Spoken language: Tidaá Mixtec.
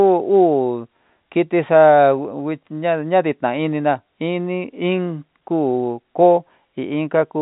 uu kitixá ngue ña dita ini ín, ku kó i iinka ku